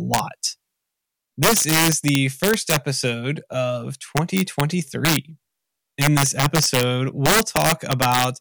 lot. This is the first episode of 2023. In this episode, we'll talk about